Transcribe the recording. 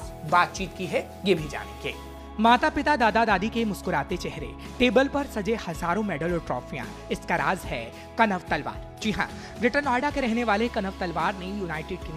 बातचीत की है ये भी जानेंगे माता पिता दादा दादी के मुस्कुराते चेहरे टेबल पर सजे हजारों मेडल और ट्रॉफियां इसका राज है कनव तलवार जी हाँ ग्रेटर नोएडा के रहने वाले कनव तलवार ने यूनाइटेड